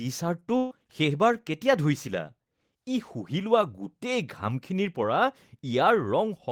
টি-চাৰ্টটো শেষবাৰ কেতিয়া ধুইছিলা ? ই শুহি লোৱা গোটেই ঘামখিনিৰ বাবে ইয়াৰ ৰং